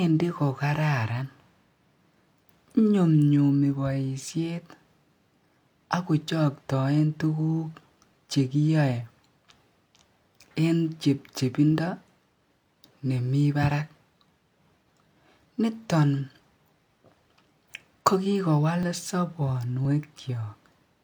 ko kararan inyumnyumi boishet ako choktoe tukuk chekiyoe en chepchepindo nemi barak niton ko kikowal sobonwek chok